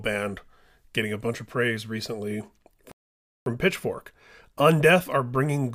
band getting a bunch of praise recently from Pitchfork. Undeath are bringing